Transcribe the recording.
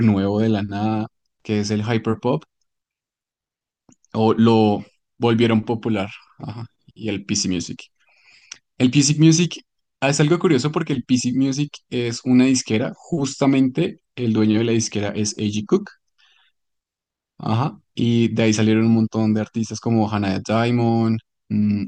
nuevo de la nada, que es el hyperpop, o lo volvieron popular, ajá, y el PC Music. El PC Music ah, es algo curioso porque el PC Music es una disquera, justamente el dueño de la disquera es A.G. Cook, ajá, y de ahí salieron un montón de artistas como Hannah Diamond, mm,